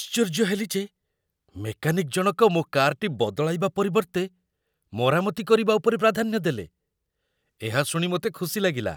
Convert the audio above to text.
ଆଶ୍ଚର୍ଯ୍ୟ ହେଲି ଯେ ମେକାନିକ୍ ଜଣକ ମୋ କାର୍‌ଟି ବଦଳାଇବା ପରିବର୍ତ୍ତେ ମରାମତି କରିବା ଉପରେ ପ୍ରାଧାନ୍ୟ ଦେଲେ। ଏହା ଶୁଣି ମୋତେ ଖୁସି ଲାଗିଲା।